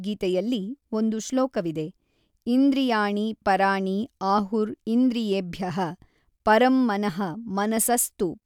ಭಗವದ್ಗೀತೆಯಲ್ಲಿ ಒಂದು ಶ್ಲೋಕವಿದೆ ಇಂದ್ರಿಯಾಣಿ ಪರಾಣಿ ಆಹುರ್ ಇಂದ್ರಿಯೇಭ್ಯಃ ಪರಂ ಮನಃ ಮನಸಸ್ ತು